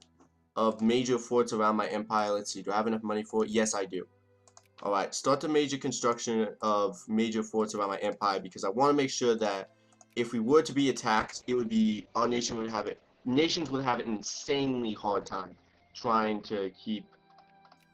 of major forts around my empire. Let's see, do I have enough money for it? Yes, I do. Alright, start the major construction of major forts around my empire because I want to make sure that if we were to be attacked, it would be, our nation would have it, nations would have an insanely hard time trying to keep,